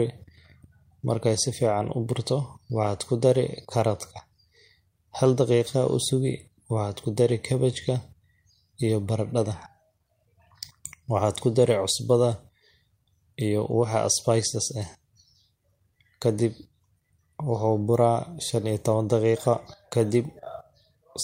,markeey sifiican u burto waxaa ku dari karatka hal daqiiqaad u sugi waxaad ku dari cabbage ka iyo baradhada ,waxaad ku dari cusbada iyo waxa spices ka kadib ,waxuu buraa shan iyo tawan daqiiqa kadib